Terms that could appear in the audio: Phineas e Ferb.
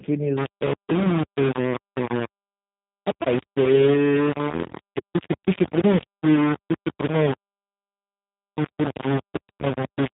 Phineas e Ferb. Ih, pois era, pois era. Ah pá, isso é... é Puxa, puxa por nós. de- Puxa por nós. Dos tempos, dos tempos mais antigos,